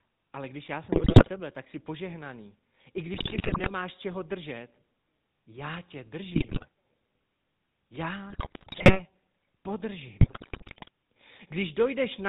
ale když já jsem vedle tebe, tak jsi požehnaný. I když ty se nemáš čeho držet, já tě držím. Já tě podržím. Když dojdeš na